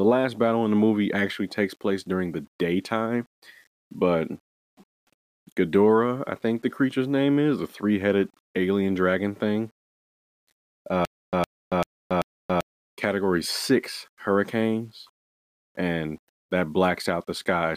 last battle in the movie actually takes place during the daytime, but Ghidorah, I think the creature's name is, a three headed alien dragon thing, uh, category six hurricanes, and that blacks out the sky